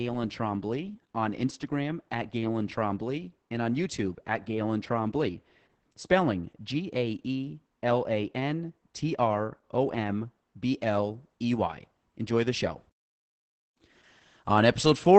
Gaelan Trombley, on Instagram at Gaelan Trombley, and on YouTube at Gaelan Trombley. Spelling G A E L A N T R O M B L E Y. Enjoy the show. On episode 40